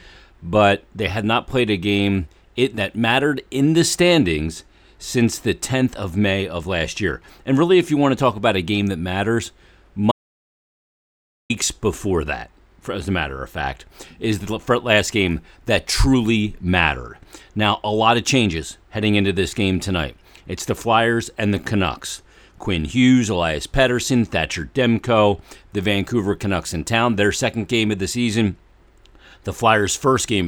but they had not played a game it, that mattered in the standings since the 10th of May of last year. And really, if you want to talk about a game that matters, much weeks before that, as a matter of fact, is the last game that truly mattered. Now, a lot of changes heading into this game tonight. It's the Flyers and the Canucks. Quinn Hughes, Elias Pettersson, Thatcher Demko, the Vancouver Canucks in town, their second game of the season, the Flyers' first game